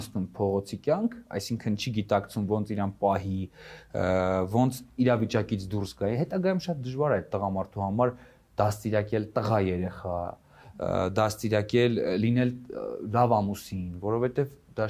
անցնում փողոցի կյանք, այսինքն չի գիտակցում ոնց իրան պահի, ոնց իրավիճակից դուրս գա, հետագայում շատ դժվար է տղամարդու համար դաստիարակել տղա երեխա, դաստիարակել լինել լավ ամուսին, որովհետև դա